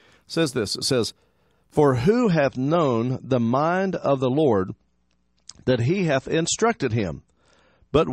Says this. It says, "For who hath known the mind of the Lord that he hath instructed him? But